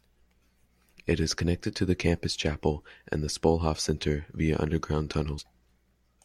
It is connected to the campus chapel and the Spoelhof Center via underground tunnels.